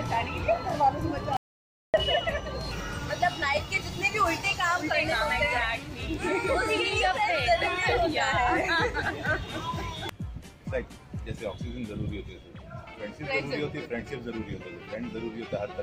बचाने के लिए घर वालों से बचाने लिए जितने भी उल्टे काम करने जैसे ऑक्सीजन जरूरी होती है फ्रेंडशिप तो। जरूरी होती है फ्रेंडशिप जरूरी होता है फ्रेंड तो। जरूरी होता है हर तरह